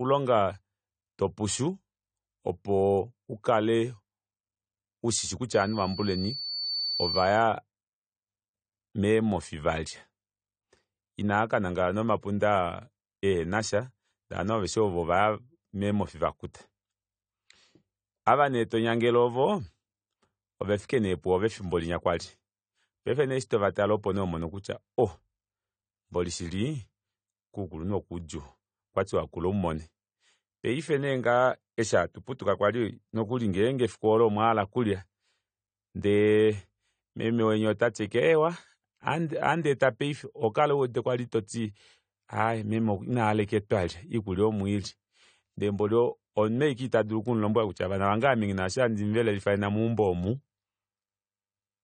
okulonga topushu opo ukale ushishi kutya ovanhu vambuleni ovaya meemofi valya inaakanangala nomapunda ehenasha ndee ovanhu aveshe oovo ovaya meemofi vakuta ava nee tonyangele ovo ovefike nee pwoove efimbo linya kwali paife eshi nee tovatale opo nee homono kutya ohh mboli shili koukulunhu okudjuu okwatiwa kula umone paife nee ngaha eshi hatu putuka kwali nokuli ngenge efiku oolo omwahala okulya ndee meme weni otati eewa ohandeeta paife ohokola uwete kwali toti aaye meme inahala ashike twalya oikulya omo ili ndee mboli omunhu ashike kwali ita dulu oku mulombwela kutya vanavange ame nghina eshi handi muvelelifa nena meumbo omu